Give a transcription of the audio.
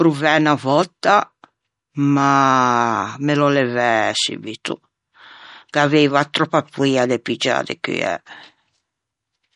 provæ unna vòtta ma me l'ò levæ subito gh'aveiva tròppa poia de piggiâ de cuæ